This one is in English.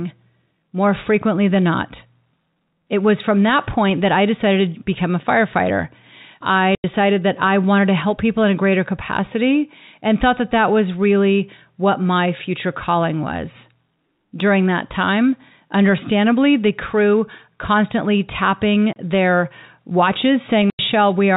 more frequently than not. It was from that point that I decided to become a firefighter. I decided that I wanted to help people in a greater capacity and thought that that was really what my future calling was. During that time, Understandably, the crew constantly tapping their watches saying, Michelle, we are